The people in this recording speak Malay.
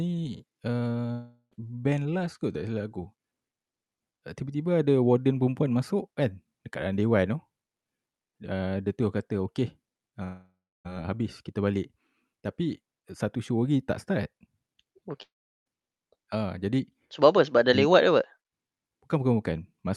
ni uh, band last kot tak silap aku. Eh, tiba-tiba ada warden perempuan masuk kan dekat dalam dewan tu. Uh, dia tu kata okay uh, uh, habis kita balik. Tapi satu show lagi tak start. Okay. Uh, ah, jadi. Sebab apa? Sebab dah hmm. lewat ke apa? Bukan, bukan,